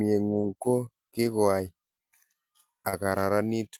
ng'un ko kikoai a kararanitu